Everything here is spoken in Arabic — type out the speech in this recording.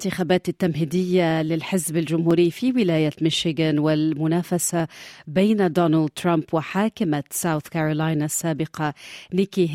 الانتخابات التمهيدية للحزب الجمهوري في ولاية ميشيغان والمنافسة بين دونالد ترامب وحاكمة ساوث كارولاينا السابقة نيكي